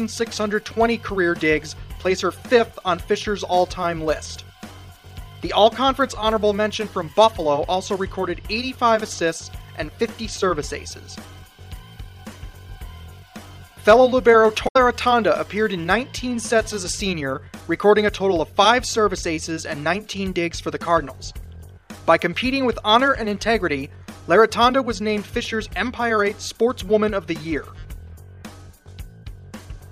1,620 career digs place her fifth on Fisher's all time list. The All Conference honorable mention from Buffalo also recorded 85 assists and 50 service aces. Fellow Libero Tori Laratonda appeared in 19 sets as a senior, recording a total of 5 service aces and 19 digs for the Cardinals. By competing with honor and integrity, Laratonda was named Fisher's Empire 8 Sportswoman of the Year.